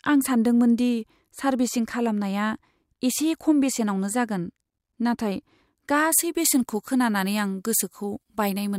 आं सानदोंमोन दि सार्भिसिं खालामनाया एसे खम बेसेनावनो जागोन, नाथाय गासै बेसेनखौ खोनानानै आं गोसोखौ बायनाय